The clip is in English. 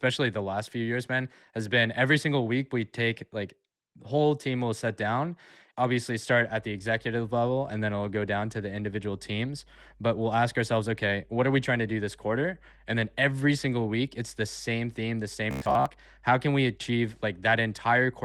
especially the last few years, man, has been every single week we take like whole team will sit down obviously start at the executive level and then it'll go down to the individual teams. But we'll ask ourselves, okay, what are we trying to do this quarter? And then every single week, it's the same theme, the same talk. How can we achieve like that entire